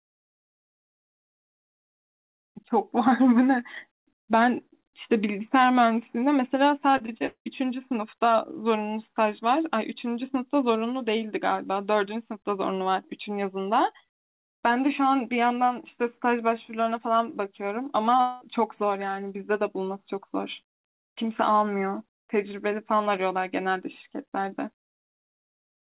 çok var mı ne? Ben işte bilgisayar mühendisliğinde mesela sadece üçüncü sınıfta zorunlu staj var. Ay üçüncü sınıfta zorunlu değildi galiba. Dördüncü sınıfta zorunlu var üçün yazında. Ben de şu an bir yandan işte staj başvurularına falan bakıyorum ama çok zor yani bizde de bulması çok zor. Kimse almıyor. Tecrübeli falan arıyorlar genelde şirketlerde.